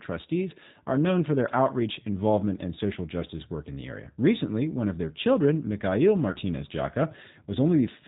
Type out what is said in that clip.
Trustees, are known for their outreach, involvement, and social justice work in the area. Recently, one of their children, Mikhail Martinez Jaka, was only the fifth